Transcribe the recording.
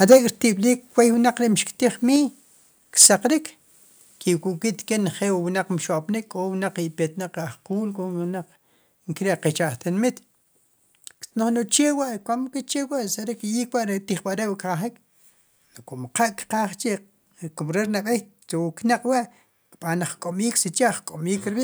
Arek'rtib'liil kwoy wnaq ri' mxktiij miiy ksaq rik, ke'ku'kit ke njeel wu wnaq mxo'pnik, k'o wnaq ipetnaq ajquul k'o wnaq nkeré qech ajtinmiit. ktz'noj chema komke chewa' si are'iik wa'ri tijb'alre kqajiik, kum qal kqaajk'chi' kum re ri nab'ey ri knaq'wa' kb'aan re jk'om iik, sicha' jk'om iik rb'i'